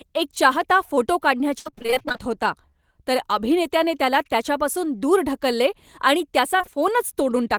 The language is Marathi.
एक चाहता फोटो काढण्याच्या प्रयत्नात होता, तर अभिनेत्याने त्याला त्याच्यापासून दूर ढकलले आणि त्याचा फोनच तोडून